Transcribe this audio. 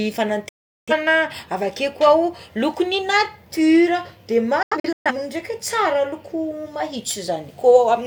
fanatenana avakeo koa ao lokon'ny natiora de mba milamindraiky tsara ny loko maintso tsy zagny ko